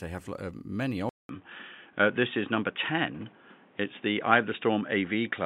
They have uh, many of them. Uh, this is number 10. It's the Eye of the Storm AV